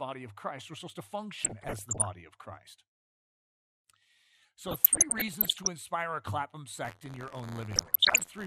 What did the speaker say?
body of Christ, we're supposed to function as the body of Christ. So, three reasons to inspire a Clapham sect in your own living room. So, I have three